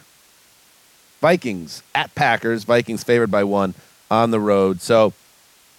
Vikings at Packers. Vikings favored by one on the road. So